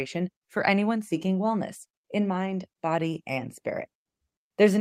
for anyone seeking wellness in mind, body, and spirit. There's an